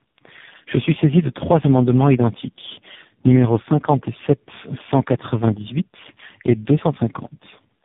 Je suis saisi de trois amendements identiques, numéros cinquante-sept, cent quatre-vingt-dix-huit et deux cent cinquante.